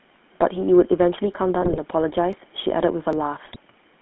but he would eventually calm down and apologise she added with A laugh